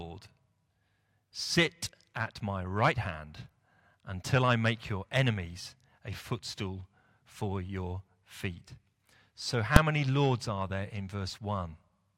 Lord, Sit at my right hand until I make your enemies a footstool for your feet. So, how many Lords are there in verse 1?